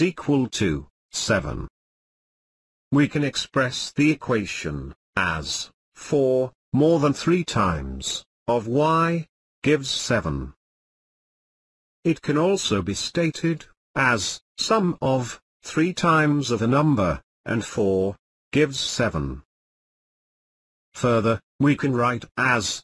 equal to 7. We can express the equation as 4 more than 3 times of y gives 7. It can also be stated as sum of 3 times of a number and 4 gives 7. Further, we can write as,